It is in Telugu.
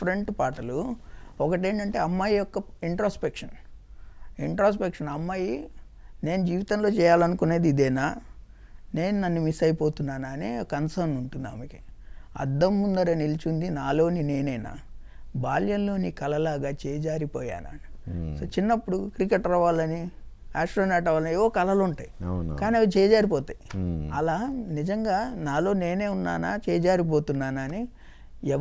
డిఫరెంట్ పాటలు ఒకటేంటంటే అమ్మాయి యొక్క ఇంట్రాస్పెక్షన్ ఇంట్రాస్పెక్షన్ అమ్మాయి నేను జీవితంలో చేయాలనుకునేది ఇదేనా నేను నన్ను మిస్ అయిపోతున్నానా అనే కన్సర్న్ ఉంటుంది ఆమెకి అద్దం ముందర నిల్చుంది నాలోని నేనేనా బాల్యంలోని కలలాగా చేజారిపోయానా సో చిన్నప్పుడు క్రికెటర్ అవ్వాలని ఆస్ట్రోనాట్ అవ్వాలని ఏవో కళలు ఉంటాయి కానీ అవి చేజారిపోతాయి అలా నిజంగా నాలో నేనే ఉన్నానా చేజారిపోతున్నానా అని